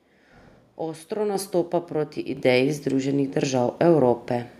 Ostro nastopa proti ideji Združenih držav Evrope.